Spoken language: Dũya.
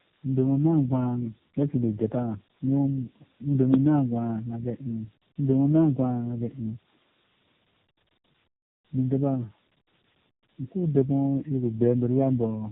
bemu na gwa gbashi dideba ngha bemu na nghese bemu na gwa nghage i mi deba ngha ku debu ngho ira agbaiyabo ri yabo?